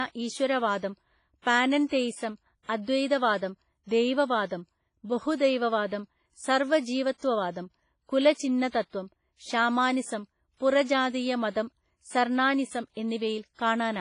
ഈശ്വരവാദം, panentheism, അദ്വൈതവാദം, ദൈവവാദം, ബഹുദൈവവാദം, സർവജീവത്വവാദം, കുലചിഹ്നതത്വം, ഷാമാനിസം, പുറജാതീയ മതം, സർണാനിസം എന്നിവയിൽ കാണാനാകും.